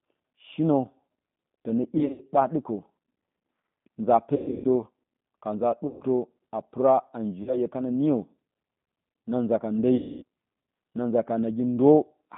shinə tonə iye ɓa dɨkə nza pepetə ka nza dəltə a pura a njiya hueka naniyə na nza ka deiyi na nza ka nagi də